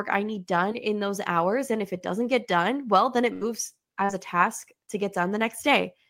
I need done in those hours. And if it doesn't get done, well, then it moves as a task to get done the next day